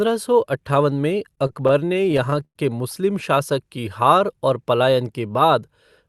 सौ अट्ठावन में, अकबर ने यहाँ के मुस्लिम शासक की हार और पलायन के बाद